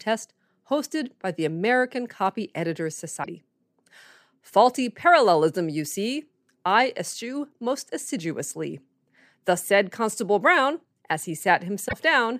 Contest hosted by the American Copy Editors Society. Faulty parallelism, you see, I eschew most assiduously. Thus said Constable Brown as he sat himself down